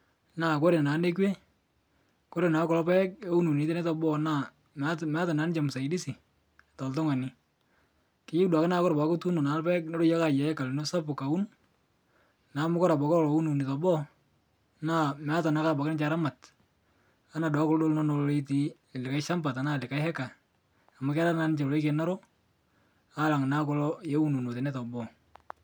naa kore naa naa nekwee, kore naa kuloo payeng louniuni tene toboo naa meata naa ninche musaidisi totung'ani, keyeu duake nakuu kore pataa ituuno naa lpayeng nuroyei naa ayiaya heka lino sapuk hawun naa kore abaki lolo owun toboo naa meata abaki ninche ramat anaa duake kuloo linonoo lotii lekai shambaa tanaa likai hekaa amuu kera naa ninche loikenoro alang naa kulo owuniuni tenee toboo.